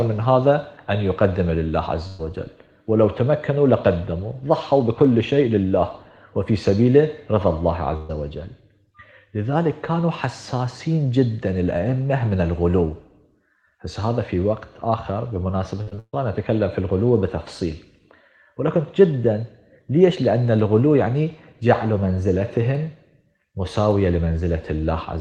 من هذا أن يقدم لله عز وجل ولو تمكنوا لقدموا ضحوا بكل شيء لله وفي سبيله رضى الله عز وجل لذلك كانوا حساسين جدا الأئمة من الغلو هسه هذا في وقت آخر بمناسبة أخرى نتكلم في الغلو بتفصيل ولكن جدا ليش؟ لأن الغلو يعني جعل منزلتهم مساوية لمنزلة الله عز